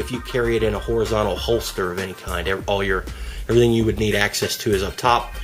if you carry it in a horizontal holster of any kind. All your, everything you would need access to is up top.